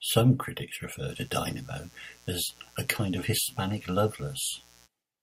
Some critics refer to "Dynamo" as a kind of "hispanic Loveless".